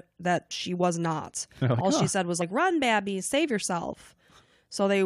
that she was not. Like, All huh. she said was like, run, Bambi, save yourself. So they